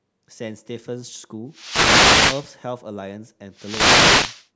Saint Stephen's School Eastern Health Alliance and Telok Blangah